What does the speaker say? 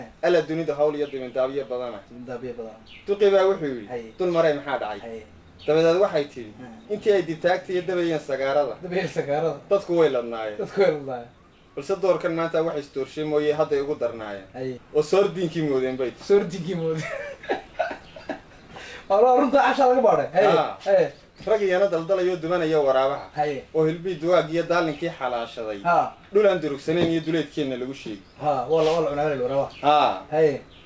alla dunidu hawl iyo dumindaabyo badana duqi baa wuxuu yidhi dul maray maxaa dhacay dabadeed waxay tidhi intii ay dibtaagta iyo dabayeen sagaarada dadku way ladnaayeen balse doorkan maanta wax isdoorshay mooye hadday ugu darnaayeen oo soor diinkii moodeen bay ragiyana iyana daldalayo dubanayo waraabaha oo hilbii duwaag iyo daalinkii xalaashaday dhul aan durugsanayn iyo duleedkeenna lagu sheegi ha